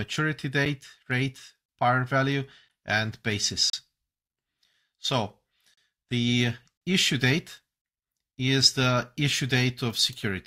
maturity date, rate, par value, and basis. So the issue date is the issue date of securities.